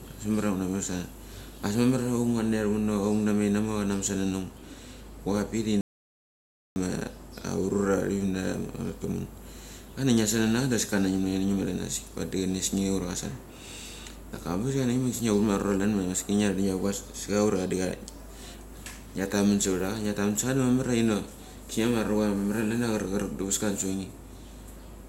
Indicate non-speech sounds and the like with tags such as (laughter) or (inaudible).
bes mamara ngu na mes ka. Am be mama ngu na mono aung ana masa nana ngo. Guak apik ni a chama acharotini ia tina thak tamun. klania ngi as ana na cha dasik kana ngiem naniange vadi chas nge ura chasana. Daka angabes da chana ngim ia chalan ia arura clan masik ia clan masik ia calania ngia tugas sa cha ura da cha (noise) ngia tam man savtha cha, ngia tam man savtha cha mamaria ina gis ni a ma rucha mamar ia charak. charak da uves klan suvange.